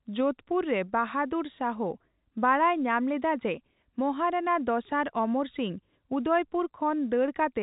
ᱡᱳᱫᱷᱯᱩᱨ ᱨᱮ ᱵᱟᱦᱟᱫᱩᱨ ᱥᱟᱦᱚ ᱵᱟᱰᱟᱭ ᱧᱟᱢ ᱞᱮᱫᱟ ᱡᱮ ᱢᱚᱦᱟᱨᱟᱱᱟ ᱫᱚᱥᱟᱨ ᱚᱢᱚᱨ ᱥᱤᱝ ᱩᱫᱚᱭᱯᱩᱨ ᱠᱷᱚᱱ ᱫᱟᱹᱲ ᱠᱟᱛᱮ